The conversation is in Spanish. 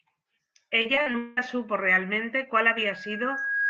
Ella nunca supo realmente cual había sido la